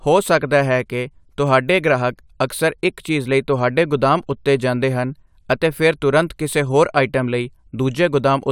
ਹੋ ਸਕਦਾ ਹੈ ਕਿ ਤੁਹਾਡੇ ਗ੍ਰਾਹਕ ਅਕਸਰ ਇੱਕ ਚੀਜ਼ ਲਈ ਤੁਹਾਡੇ ਗੁਦਾਮ ਉੱਤੇ ਜਾਂਦੇ ਹਨ ਅਤੇ ਫਿਰ ਤੁਰੰਤ ਕਿਸੇ ਹੋਰ ਆਈਟਮ ਲਈ ਦੂਜੇ ਗੁਦਾਮ